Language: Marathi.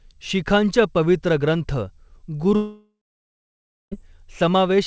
शिखांच्या पवित्र ग्रंथ, गुरु समावेश